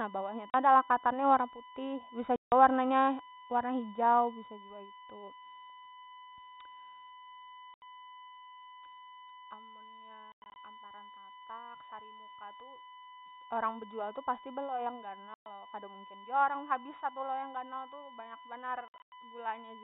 na bawahnya tu ada lakatannya warna putih bisa warna nya warna hijau bisa jua itu. Amunnya amparan tatak, sari muka tu orang bejual tu pasti beloyang ganal lo kada mungkin jua orang habis satu loyang ganal tu banyak banar gula nya